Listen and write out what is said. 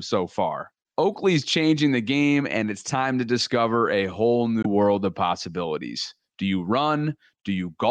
so far. Oakley's changing the game, and it's time to discover a whole new world of possibilities. Do you run? Do you